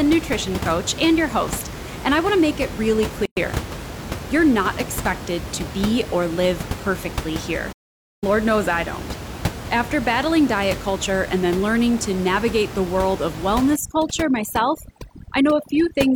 and nutrition coach and your host, and I want to make it really clear. You're not expected to be or live perfectly here. Lord knows I don't. After battling diet culture and then learning to navigate the world of wellness culture myself, I know a few things